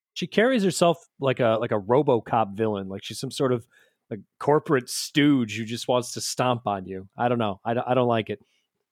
she carries herself like a like a RoboCop villain, like she's some sort of like corporate stooge who just wants to stomp on you. I don't know. I I don't like it.